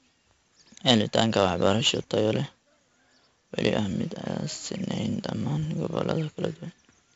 Helitaanka waxbarasho tayo leh ayaa weli ah mid aan sinnayn dhammaan gobollada kala duwan.